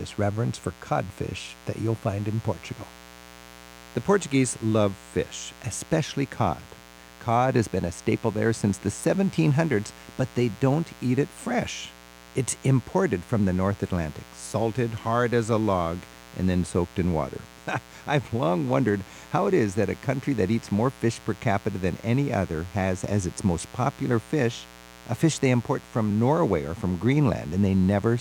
reverence for codfish that you'll find in Portugal. The Portuguese love fish, especially cod. Cod has been a staple there since the 1700s, but they don't eat it fresh. It's imported from the North Atlantic, salted hard as a log, and then soaked in water. I've long wondered how it is that a country that eats more fish per capita than any other has as its most popular fish a fish they import from Norway or from Greenland, and they never